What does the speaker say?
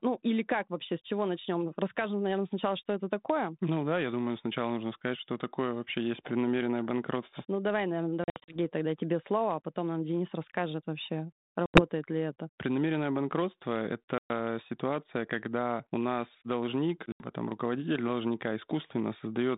Ну, или как вообще, с чего начнем? Расскажем, наверное, сначала, что это такое. Ну да, я думаю, сначала нужно сказать, что такое вообще есть преднамеренное банкротство. Ну давай, наверное, давай, Сергей, тогда тебе слово, а потом нам Денис расскажет вообще, Работает ли это? Преднамеренное банкротство — это ситуация, когда у нас должник, либо там руководитель должника искусственно создает